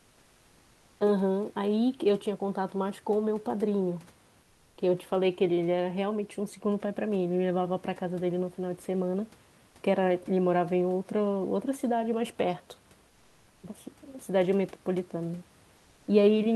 Aham. Aí que eu tinha contato mais com o meu padrinho, que eu te falei que ele, ele era realmente um segundo pai para mim. Ele me levava para casa dele no final de semana, que era ele morava em outra outra cidade mais perto, uma ci- cidade metropolitana. E aí ele